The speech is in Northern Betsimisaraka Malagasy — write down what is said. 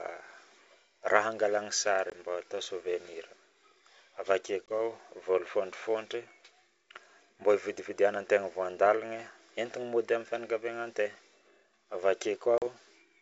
raha angalafna sary avakeo koa vola fotrifotry mbao ividianagna voandalagna oentigna mody amin'ny fianakaviantegna avakeo koa